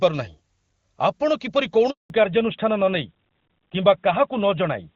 ନାହିଁ ଆପଣ କିପରି କୌଣସି କାର୍ଯ୍ୟାନୁଷ୍ଠାନ ନନେଇ କିମ୍ବା କାହାକୁ ନ ଜଣାଇ